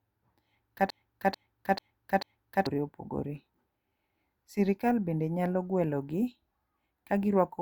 kata opogore. Sirikal bende nyalo gwelo gi ka girwako